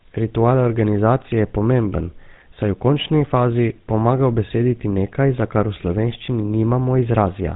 ritual organizacije, je pomemben, saj v končni fazi pomaga ubesediti nekaj, za kar v slovenščini nimamo izrazja.